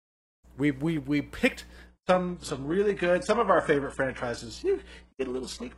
We we we picked some some really good, some of our favorite franchises. You, you get a little sneak